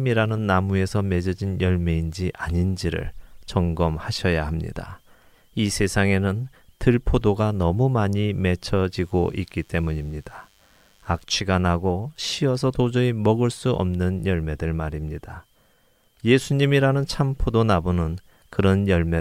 나무에서 맺어진 열매인지 아닌지를 점검하셔야 합니다. 이 세상에는 들포도가 너무 많이 맺혀지고 있기 때문입니다. 악취가 나고 쉬어서 도저히 먹을 수 없는 열매들 말입니다. 예수님이라는 참 포도나무는 그런 열매를